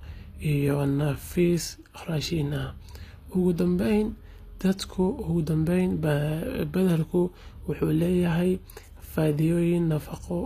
iyo nafis raashin ah. Ugu dambayn, badarku wuxuu leeyahay faa’iidooyin nafaqo